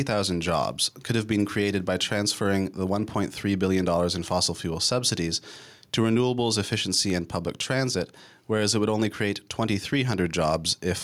20,000 jobs could have been created by transferring the 1.3 billion dollars in fossil fuel subsidies to renewables, efficiency, and public transit, whereas it would only create 2,300 jobs if